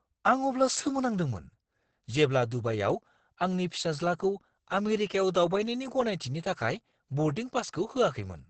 आं अब्ला सोमोनांदोंमोन जेब्ला दुबाईआव आंनि फिसाज्लाखौ आमेरिकायाव दावबायनायनि गनायथिनि थाखाय बर्डिं पासखौ होआखैमोन।